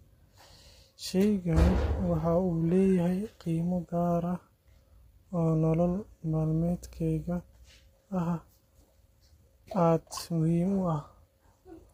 sheeygan waxu leeyahay qiima kaar oo nolol malmeydgeetha ah aad muhim u aah .